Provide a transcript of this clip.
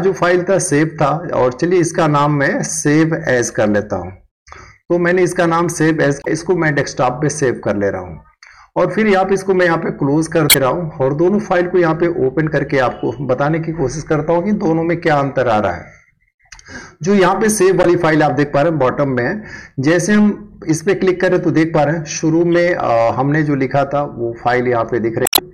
जो फाइल था सेव था और चलिए इसका नाम मैं सेव एज कर लेता हूँ तो मैंने इसका नाम सेव एज इसको मैं डेस्कटॉप पे सेव कर ले रहा हूँ और फिर आप इसको मैं यहाँ पे क्लोज कर दे रहा हूँ और दोनों फाइल को यहाँ पे ओपन करके आपको बताने की कोशिश करता हूँ कि दोनों में क्या अंतर आ रहा है जो यहाँ पे सेव वाली फाइल आप देख पा रहे हैं बॉटम में जैसे हम इस पर क्लिक करें तो देख पा रहे हैं शुरू में आ, हमने जो लिखा था वो फाइल यहाँ पे दिख